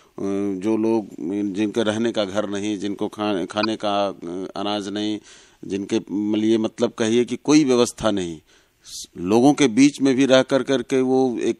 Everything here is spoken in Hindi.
जो लोग जिनके रहने का घर नहीं जिनको खा खाने का अनाज नहीं जिनके लिए मतलब, मतलब कहिए कि कोई व्यवस्था नहीं लोगों के बीच में भी रह कर करके वो एक